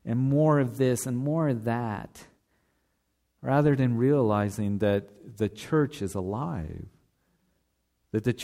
and more of this and more of that, rather than realizing that the church is alive, that the